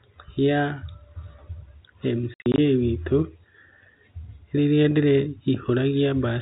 ya mca witũ, rĩrĩa ndĩraihũragia